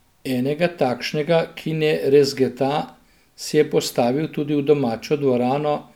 Enega takšnega, ki ne rezgeta, si je postavil tudi v domačo dvorano,